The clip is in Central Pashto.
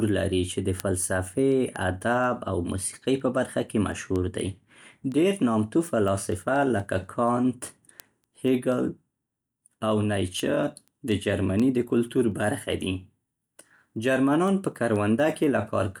لري چې د فلسفې، ادب، او موسیقۍ په برخه کې مشهور دی. ډېر نامتو فلاسفه لکه کانت، هگل، او نیچه د جرمني د کلتور برخه دي. جرمنان په کرونده کې له کار